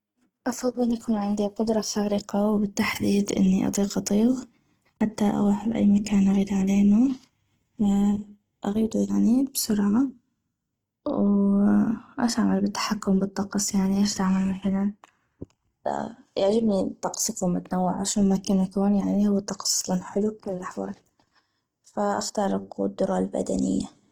افضل يكون عندي قدرة خارقة وبالتحديد اني اطيق اطيغ حتي اغوح باي مكان اغيد علينو اغيدو يعني بسرعة و اش اعمل بالتحكم بالطقس يعني اش دعمل مثلا فيعجبني الطقس يكون متنوع اشون ما كان يكون يعني هو الطقس حلو بكل الاحوال فاختار القدرة البدنية